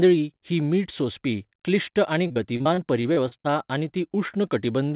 कांदळी ही मीठ सोंसपी, क्लिश्ट आनी गतिमान परिवेवस्था आनी ती उश्ण कटिबंधीय